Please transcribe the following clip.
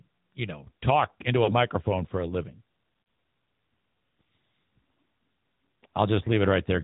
you know, talk into microphone for a living. I'll just leave it right there because